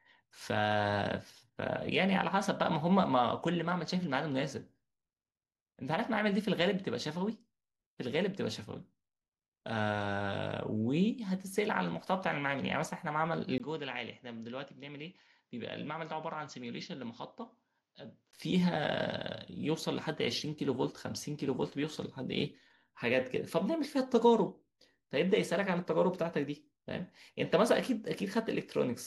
ف... ف يعني على حسب بقى ما هم ما كل معمل شايف الميعاد المناسب انت عارف المعامل دي في الغالب بتبقى شفوي في الغالب بتبقى شفوي آه وهتتسأل على المحتوى بتاع المعمل يعني مثلا احنا معمل الجهد العالي احنا دلوقتي بنعمل ايه بيبقى المعمل ده عبارة عن سيميوليشن لمحطة آه، فيها يوصل لحد 20 كيلو فولت 50 كيلو فولت بيوصل لحد ايه حاجات كده فبنعمل فيها التجارب فيبدأ يسألك عن التجارب بتاعتك دي فاهم انت مثلا اكيد اكيد خدت الكترونيكس